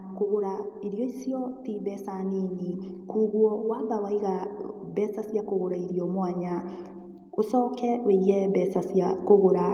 kũgũra irio icio, ti mbeca nini, koguo wamba waiga mbeca cia kũgũra irio mwanya, ũcoke ũige mbeca cia kũgũra